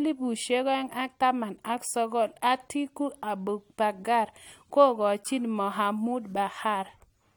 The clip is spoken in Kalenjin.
2019:Atiku Abubakar kokachi Muhammedu Bahar